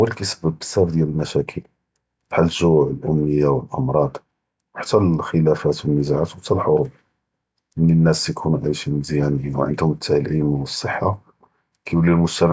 לי כיסבב בזאף דיאל אלמשאכל، בחאל אלג’וע ו אלאמיה ו אלאמראצ’ חתה אלכ’לאפאת ו אלנזאעאת ו חתה אלחורוב، ملي אנאס כיכונו עאישין מזיאן ו כיכון ענדهم אלתאלי ו אלצהה כיוולי אלמוג’תמע